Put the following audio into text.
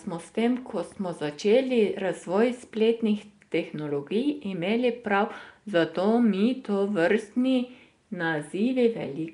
smo s tem, ko smo začeli razvoj spletnih tehnologij, imeli prav, zato mi tovrstni nazivi veliko